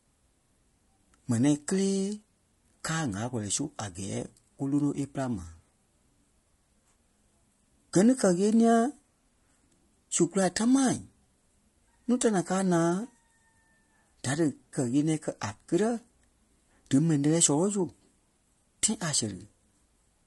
m̀ɛnii ŋai ŋí kélee káa ŋ̀âla-kɔlɔi su a gɛɛ kú lónoi é pîlaŋ ma. Gɛ́ ni kɛ́ ɣeniɛi su kulâi támaa nuu ta naa káa naa da dí kɛ́ ɣeniɛi kɛ́ a kirɛ dí m̀ɛni lɛ́lɛɛ sɔlɔ ɓô su tãi a serí